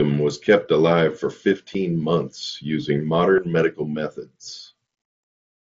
was kept alive for fifteen months using modern medical methods.